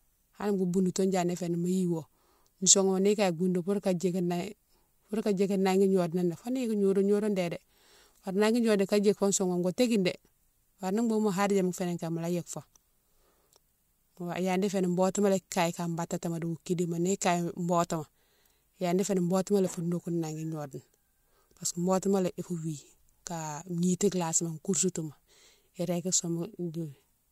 hanni mo boudoutone yadi fénan mo yiwo, soughouma nikaye boudouma mo yiwo, soughoune ni kaye boudou pour ka djiki né, pour ka djiki nangui gnode na né foni yiki gnodone gnodone dé dé bari nangui gnode na ka djike fo soughoune ko tékine dé bari ni boughoune mo ardjéma féni djé mola yike fo, yadi fénan botouma lé kaye ika badati ma diwou kidima, ni kaye botouma yadi féni botouma lé ifou nokine nangui gnode na, parce que botouma lé ifou wi ka gnity lasima kousoutouma, iréki same gni